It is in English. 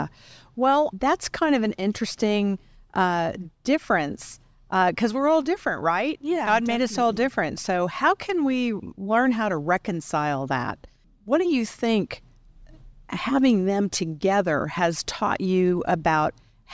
Mm-hmm. Well, that's kind of an interesting uh, difference because uh, we're all different, right? Yeah. God definitely. made us all different. So, how can we learn how to reconcile that? What do you think having them together has taught you about